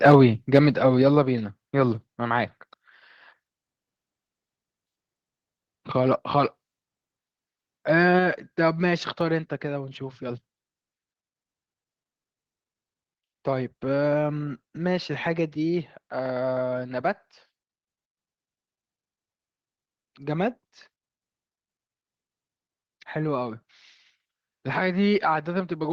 قوي جامد قوي يلا بينا يلا انا معاك خلاص آه طب ماشي اختار انت كده ونشوف يلا طيب آم، ماشي الحاجة دي آه نبات جماد حلو قوي الحاجة دي عادة بتبقى